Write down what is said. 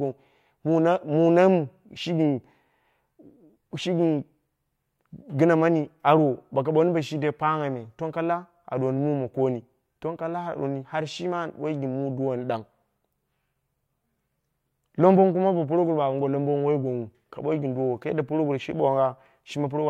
Muna, muna shi besitate shi gɨn- gɨna mani arwo, boko ɓooni bo shi dei pangngholi me, tong kolla a ɗnwoni mu ma konni, tong kalla a ɗuwoni har shima a ɓoi gɨn mum duwoni ɗang, lombor kuma, ba puroguru a ɓoowo lombong wogwangghu ka ɓoi gɨn duwowo kai da puroguru